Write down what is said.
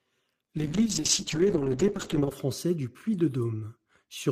L'église est située dans le département français du Puy-de-Dôme, sur